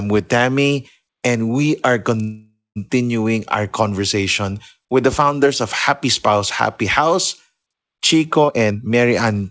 I'm with Tammy. And we are continuing our conversation with the founders of Happy Spouse, Happy House, Chico and Mary Ann